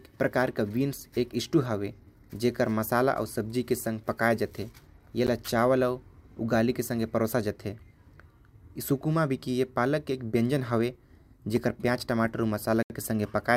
पालक के सब्जी होथे। जेला प्याज अउ टमाटर के साथ पकाये